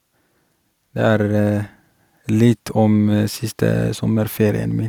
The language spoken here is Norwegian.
Det er litt om siste sommerferien